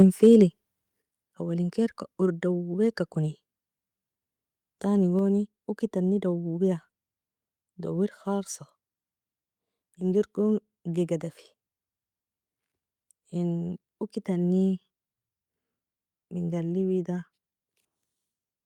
Enfili awalinkilka oor dowka koni, tanigoni ukitanni dawira dawir khalsa, Ingergon gigadafi inukitanni mingali wida?